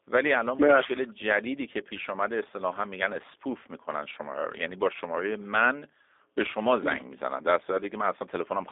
ولی الان بله. مشکل جدیدی که پیش اومده اصطلاحا میگن اسپوف میکنن شما رو یعنی با شماره من به شما زنگ میزنن در صورتی که من اصلا تلفنم